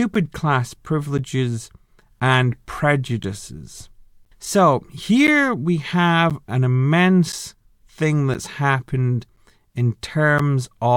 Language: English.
stupid class privileges and prejudices. So, here we have an immense thing that's happened in terms